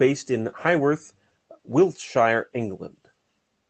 based in Highworth, Wiltshire, England.